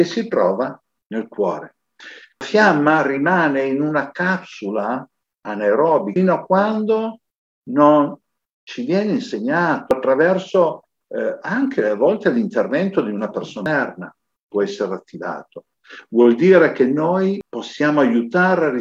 si trova nel cuore. fiamma rimane in una capsula anaerobica fino a quando non ci viene insegnato attraverso eh, anche a volte l'intervento di una persona esterna può essere attivato. Vuol dire che noi possiamo aiutare a